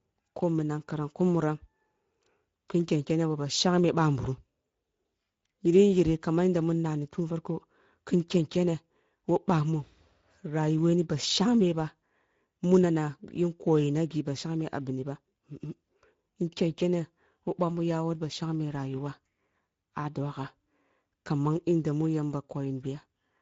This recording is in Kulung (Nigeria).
ko minam karan ku muram kin ken kene ъa ba shangme ъanburum yirin yere kaman yanda un nani tun farko kin en kene woh bahmun rayuwe ni ba shangme ba muna na yin koyi na ghi ba shangme aha bini ba yin ken kene woh ъamu yawo ba shangme rayuwa ah duwagha kaman yanda mu yamba koyi ni bi ya